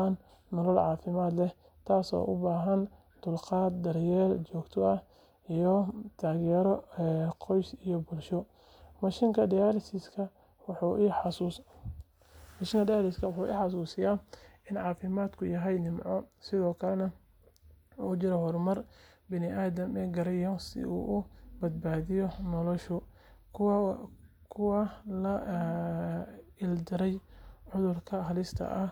nolol caafimaad leh, taasoo u baahan dulqaad, daryeel joogto ah iyo taageero qoys iyo bulsho. Mashiinka dialysis-ka wuxuu i xasuusiyaa in caafimaadku yahay nimco, sidoo kalena uu jiro horumar bini’aadamku gaaray si uu u badbaadiyo nolosha.